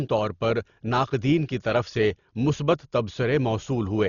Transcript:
طور پر ناقدین کی طرف سے مثبت تبصرے موصول ہوئے.